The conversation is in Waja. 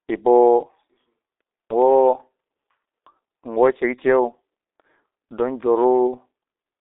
yi bo yi bo nwo chegu cheu don joru